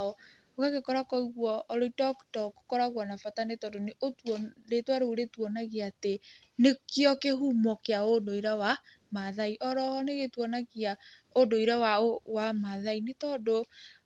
ũgagĩkora kwoiguo Oloitoktok ũkoragwo na bata nĩ tondũ ũ rĩĩtwa rĩu rĩtwonagia atĩ nĩkĩo kĩhumo kĩa ũndũire wa Mathai, oroho nĩ gĩtuonagia ũndũire wa ũmathai, nĩ tondũ